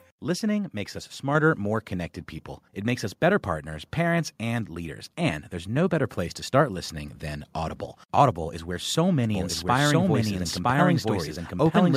Listening makes us smarter, more connected people. It makes us better partners, parents, and leaders. And there's no better place to start listening than Audible. Audible is where so many inspiring voices and compelling stories open